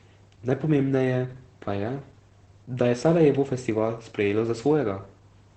Najpomembneje pa je, da je Sarajevo festival sprejelo za svojega.